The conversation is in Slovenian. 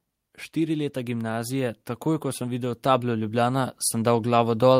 Štiri leta gimnazije, takoj ko sem videl tablo Ljubljana, sem dal glavo dol